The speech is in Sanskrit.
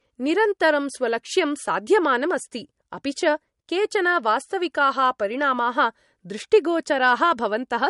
निरन्तरं स्वलक्ष्यं साध्यमानं अस्ति, अपि च केचन वास्तविकाः परिणामाः दृष्टिगोचराः भवन्तः